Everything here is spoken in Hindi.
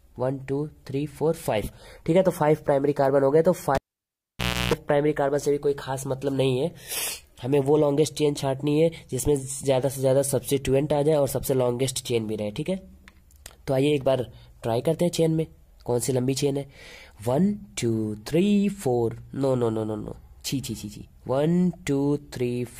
one two three four five ठीक है तो फाइव प्राइमरी कार्बन हो गए तो फाइव प्राइमरी कार्बन से भी कोई खास मतलब नहीं है हमें वो लॉन्गेस्ट चेन छाटनी है जिसमें ज़्यादा से ज़्यादा सबसे ट्वेंट आ जाए और सबसे लॉन्गेस्ट चेन भी रहे ठीक है तो आइए एक बार ट्राई करते हैं चेन में कौन सी लंबी चेन है one two three four no no no no no छी छी छी छी वन टू थ्री